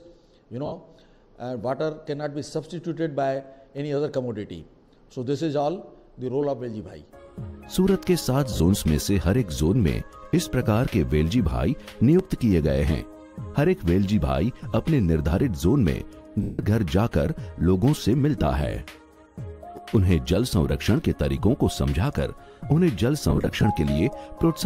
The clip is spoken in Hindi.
you know and uh, water cannot be substituted by any other commodity so this is all the role of velji bhai surat ke सात zones mein se har ek zone mein इस प्रकार के वेलजी भाई नियुक्त किए गए हैं हर एक वेलजी भाई अपने निर्धारित जोन में घर जाकर लोगों से मिलता है उन्हें जल संरक्षण के तरीकों को समझाकर उन्हें जल संरक्षण के लिए प्रोत्साहित